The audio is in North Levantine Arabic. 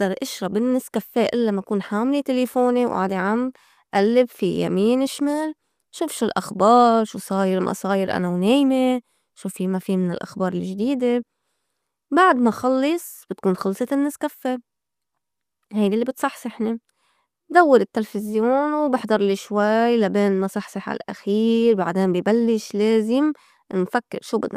إشرب النسكافيه إلّا ما كون حاملة تلفوني وآعدة عم ألّب في يمين شمال شوف شو الأخبار؟ شو صاير ما صاير أنا ونايمة؟ شو في ما في من الأخبار الجديدة؟ بعد ما خلّص بتكون خُلْصت النسكافيه هيّ الّي بتصحصحني، بدوّر التلفزيون وبحضرلي شوي لا بين ما صحصح عالآخير بعدين بي بلّش لازم نفكّر شو بدنا